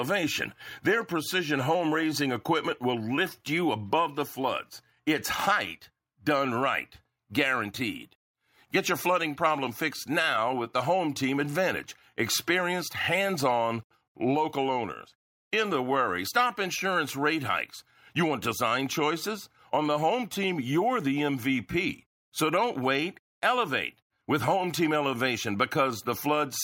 Elevation. Their precision home raising equipment will lift you above the floods. It's height done right, guaranteed. Get your flooding problem fixed now with the Home Team Advantage. Experienced, hands on, local owners. In the worry, stop insurance rate hikes. You want design choices? On the home team, you're the MVP. So don't wait, elevate with Home Team Elevation because the flood